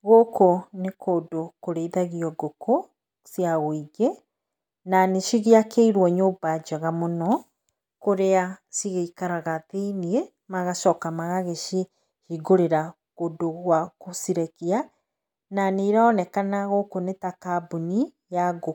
Gũkũ nĩ kũndũ kũrĩithagio ngũkũ cia ũingĩ na nĩ cigĩakĩirwo nyũmba njega mũno, kũrĩa ci gĩikaraga thĩiniĩ, magacoka magagĩcihingũrĩra ũndũ wa gũcirekia na nĩironekana gũkũ nĩ ta kambuni ya